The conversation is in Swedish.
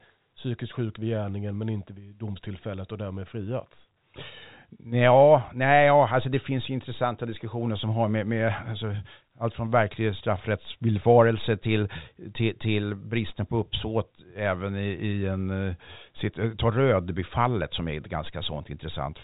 psykiskt sjuk vid gärningen men inte vid domstillfället och därmed friats. Ja, nej, ja, alltså det finns ju intressanta diskussioner som har med, med alltså, allt från verklig straffrättsvillfarelse till, till, till, bristen på uppsåt även i, i en... Eh, sitt, eh, ta Rödbyfallet som är ett ganska sånt intressant